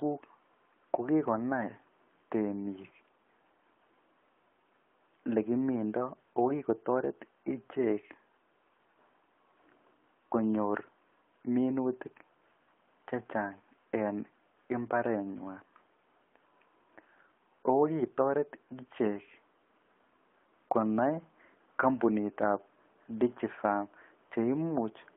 tuguk, ko kigonai temik ele kimindo ago kigotoret ichek konyor minutik che chang en mbarenywan. Ago kitoret ichek konai kampunit ab Digifarm che imuch